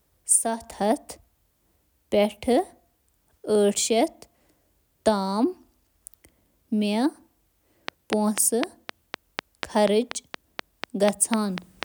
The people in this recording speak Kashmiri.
ساس, چھُ۔